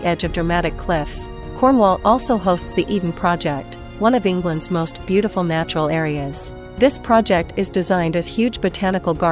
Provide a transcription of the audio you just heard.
edge of dramatic cliffs. Cornwall also hosts the Eden Project, one of England's most beautiful natural areas. This project is designed as huge botanical